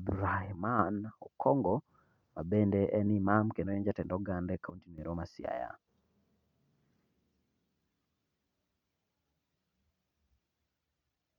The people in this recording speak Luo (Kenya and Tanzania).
Abrahiman Okongo mabende en Imam kendo en jatend oganda e kaontino endo ma Siaya